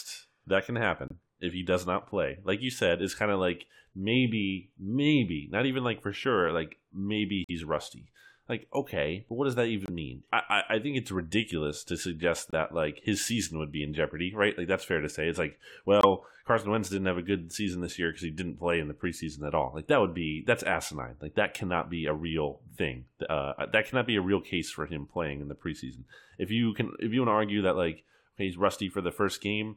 enough. that can happen if he does not play, like you said, is kind of like maybe, maybe not even like for sure, like maybe he's rusty. Like, okay, but what does that even mean? I, I, I think it's ridiculous to suggest that like his season would be in jeopardy, right? Like that's fair to say. It's like, well, Carson Wentz didn't have a good season this year because he didn't play in the preseason at all. Like that would be that's asinine. Like that cannot be a real thing. Uh, that cannot be a real case for him playing in the preseason. If you can, if you want to argue that like he's rusty for the first game.